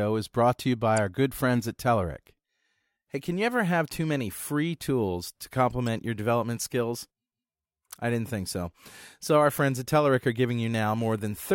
is brought to you by our good friends at Telerik. Hey, can you ever have too many free tools to complement your development skills? I didn't think so. So, our friends at Telerik are giving you now more than